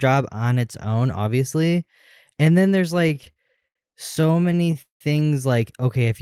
job on its own obviously and then there's like so many things like okay if